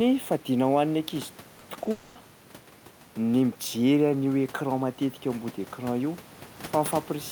fadiana ho an'ny ankizy tokoa ny mijery an'io écran matetika eo ambody écran io fa ny fampirisihana